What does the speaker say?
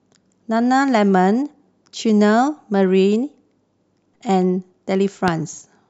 Nana Lemon Chutney Mary and Delifrance